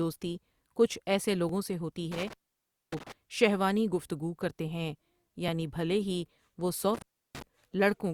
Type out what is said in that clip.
دوستی کچھ ایسے لوگوں سے ہوتی شہوانی گفتگو کرتے ہیں، یعنی بھلے ہی وہ سو لڑکوں